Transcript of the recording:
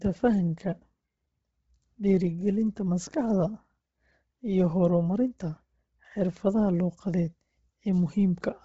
fahamka, dhiirigelinta maskaxda, iyo horumarinta xirfadaha luqadeed ee muhiimka